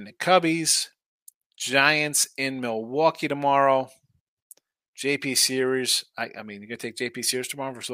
and the Cubbies. Giants in Milwaukee tomorrow. JP Sears. I, I mean, you're going to take JP Sears tomorrow versus